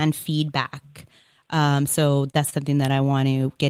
feedback. Um, so that's something that I want to get